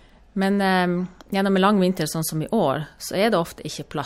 Men gjennom en lang vinter sånn som i år så er det ofte ikke